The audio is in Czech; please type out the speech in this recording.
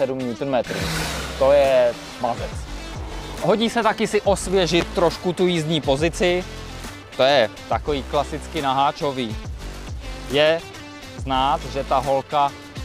Nm. To je mazec. Hodí se taky si osvěžit trošku tu jízdní pozici. To je takový klasicky naháčový. Je znát, že ta holka